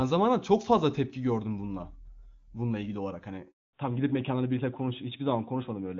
zamanla çok fazla tepki gördüm bununla. Bununla ilgili olarak hani tam gidip mekanlarla birisiyle konuş hiçbir zaman konuşmadım öyle